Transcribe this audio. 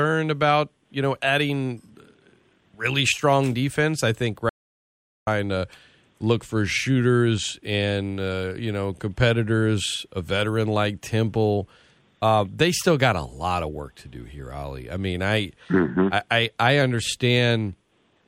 about you know adding really strong defense. I think right trying to look for shooters and uh, you know competitors, a veteran like Temple. Uh, they still got a lot of work to do here, Oleh. I mean, I, mm-hmm. I, I, I understand